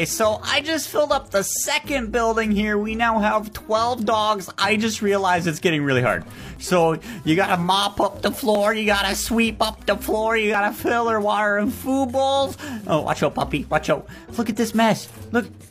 so I just filled up the second building here. We now have 12 dogs. I just realized it's getting really hard. So you gotta mop up the floor. You gotta sweep up the floor. You gotta fill her water and food bowls. Oh, watch out, puppy. Watch out. Look at this mess. Look,